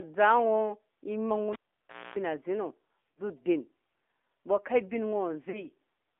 dzaa ngɔ imang ngɔ abinhã zi nɔ zi den mbɔ kai ubingɔhã